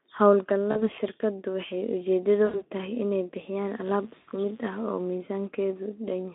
Hawlgallada shirkadu waxay ujeedadoodu tahay inay bixiyaan alaab isku mid ah oo miisaankeedu dhan